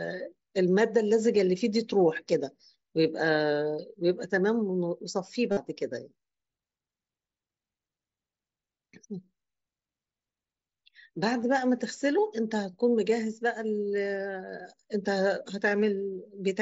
آه، الماده اللزجه اللي فيه دي تروح كده ويبقى ويبقى تمام ون- وصفيه بعد كده يعني. بعد بقى ما تغسله انت هتكون مجهز بقى ال... آه، انت هتعمل بيتعمل